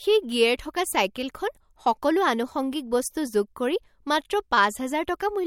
সেই গিয়েৰ থকা চাইকেলখন সকলো আনুষঙ্গিক বস্তু যোগ কৰি মাত্ৰ পাঁচ হাজাৰ টকা